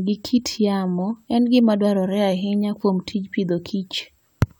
gi kit yamo, en gima dwarore ahinya kuom tij Agriculture and Food.